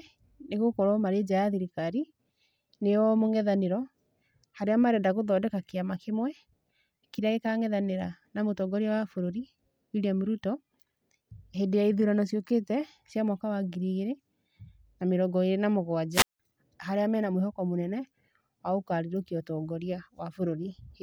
nĩgũkorũo marĩ nja ya thirikari, nĩo mũng'ethanĩro, harĩa marenda gũthondeka kĩama kĩmwe, kĩrĩa gĩkang'ethanĩra na mũtongoria wa bũrũri, William Ruto, hĩndĩ ya ithurano ciũkĩte, cia mwaka wa ngiri igĩrĩ, na mĩrongo ĩrĩ na mũgwanja, harĩa mena mwĩhoko mũnene, wa gũkarirũkia ũtongoria wa bũrũri